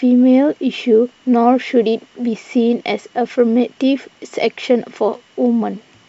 female issue nor should it be seen as affirmatives action for women